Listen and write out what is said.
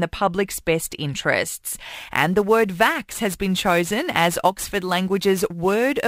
the public's best interests. And the word vax has been chosen as Oxford Language's word